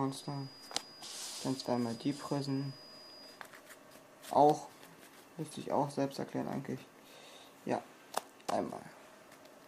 Monster. Dann zweimal die Prison. Auch, müsste ich auch selbst erklären eigentlich. Ja, einmal.